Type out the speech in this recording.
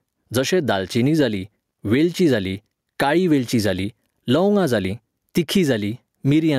जशे दालचिनी जाली, वेलची जाली, काळी वेलची जाली, लवंगा जाली, तिखी जाली, मिरयां